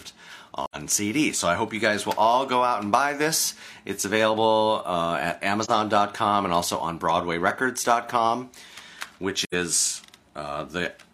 on CD. So I hope you guys will all go out and buy this. It's available uh, at Amazon.com and also on BroadwayRecords.com, which is uh, the